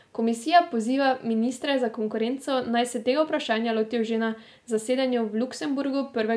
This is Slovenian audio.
Komisija poziva ministre za konkurenco, naj se tega vprašanja lotijo že na zasedanju v Luksemburgu prvega